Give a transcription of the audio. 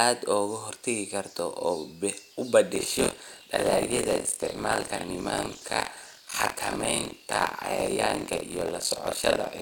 aad uga hortagto, u beddesho dalagyada, isticmaal nidaamka xakamaynta cayayaanka iyo la socoshada